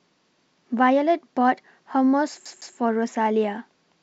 Violet bought Hummus For Rosalia